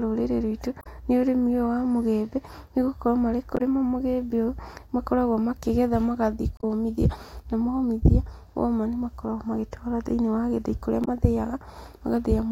rũrĩrĩ ruitũ, nĩ ũrĩmi ũyũ wa mũgĩmbĩ, nĩgũkorwo marĩ kũrĩma mũgĩmbĩ, makoragwo makĩgetha magathiĩ kũmithia, na momithia, woma nĩmakoragwo magĩtwara thĩinĩ wa gĩthĩi kũrĩa mathĩaga, magathĩa